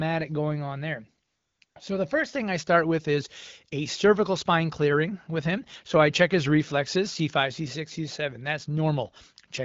dramatic going on there. So the first thing I start with is a cervical spine clearing with him. So I check his reflexes, C5, C6, C7. That's normal. Check